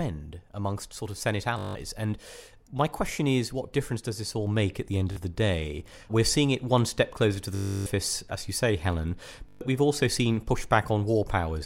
defend amongst sort of Senate allies. And my question is what difference does this all make at the end of the day? We're seeing it one step closer to the surface, as you say, Helen, but we've also seen pushback on war powers.